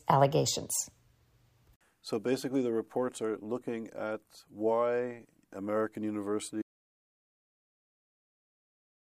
allegations. So basically, the reports are looking at why American universities